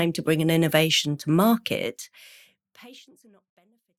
to bring an innovation to market, patients are not benefiting